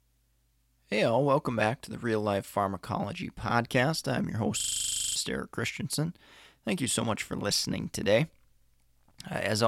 Hey, all, welcome back to the Real Life Pharmacology Podcast. I'm your host, Eric Christensen. Thank you so much for listening today. Uh, as